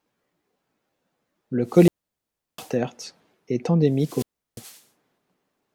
Le Hartert est endémique